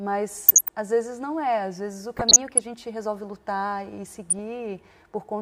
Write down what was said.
Mas às vezes não é, às vezes o caminho que a gente resolve lutar e seguir por conta